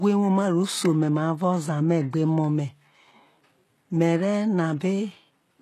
gwa ewonia ro so me̱ nia aro o̱za me̱ gbe emo me̱ kpobi ine re na be